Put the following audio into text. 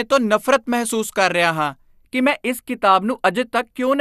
ਤੋਂ ਨਫ਼ਰਤ ਮਹਿਸੂਸ ਕਰ ਰਿਹਾ ਹਾਂ ਕਿ ਮੈਂ ਇਸ ਕਿਤਾਬ ਨੂੰ ਅਜੇ ਤੱਕ ਕਿਉਂ